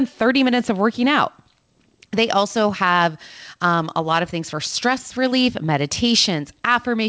30 minutes of working out. They also have um, a lot of things for stress relief, meditations, affirmations,